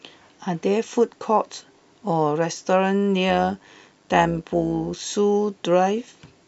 are there food courts or restaurants near Tembusu Drive